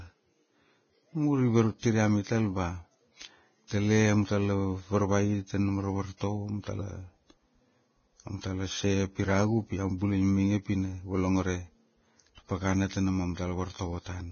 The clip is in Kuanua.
Mur i tiria mital ba, tele amutala varvai tana ra vartovo, mutala, amuatala share piragu pi iau bula ina mainge pina volongore ta pakana tana amutal vortovo tana.